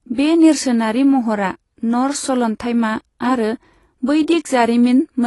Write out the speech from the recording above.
बे नेरसोनारि महरा न'र्स सलन्थाइमा आरो बैदिक जारिमिन